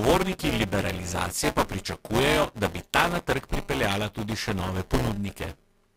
Zagovorniki liberalizacije pa pričakujejo, da bi ta na trg pripeljala tudi še nove ponudnike.